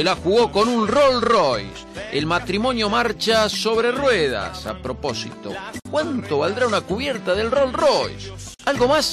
la jugó con un Rolls Royce. El matrimonio marcha sobre ruedas. A propósito, ¿cuánto valdrá una cubierta del Rolls Royce? ¿Algo más?